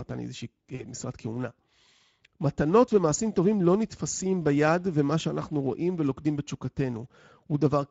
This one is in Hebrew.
נתן לי איזושהי אה, משרת כהונה. מתנות ומעשים טובים לא נתפסים ביד ומה שאנחנו רואים ולוקדים בתשוקתנו. הוא דבר